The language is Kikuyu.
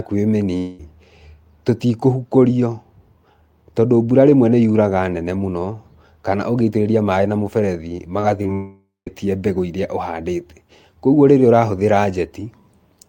yaku ĩ mĩnini, tũtikũhukũrio, tondũ mbura rĩmwe nĩ yuraga nene mũno kana ũngĩitĩrĩria maaĩ na mũberethi magathi mahukũrĩtie mbegũ iria ũhandĩte. Kwoguo rĩrĩa ũrahũthĩra njeti,